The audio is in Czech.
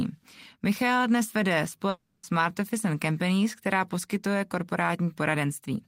Michal dnes vede společnost Smart Office and Companies, která poskytuje korporátní poradenství.